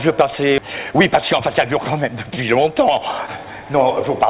je vais passer Oui, parce qu'enfin ça dure quand même depuis longtemps. Non, faut pas,